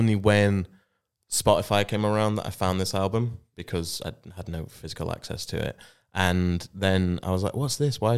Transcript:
only when Spotify came around that I found this album because I had no physical access to it. And then I was like, what's this? Why has